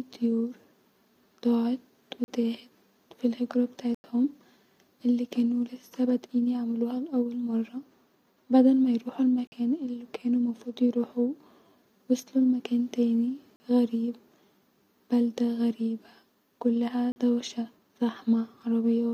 الطيور ضاعت وتاهت-في الهجره بتاعتهم الي كانو لسه بدءين يعملها لاول مره-بدل مايروحو المكان الي كانو مفروض يرحوه-وصلو لمكان تاني-غريب-بلده غريبه-كلها زحمه دوشه عربيات